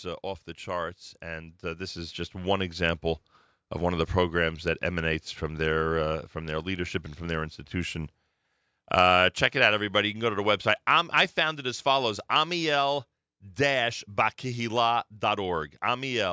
uh, off the charts, and uh, this is just one example of one of the programs that emanates from their uh, from their leadership and from their institution. Uh, check it out, everybody. You can go to the website. I'm, um, I found it as follows: Amiel dash bakihila.org. Amiel,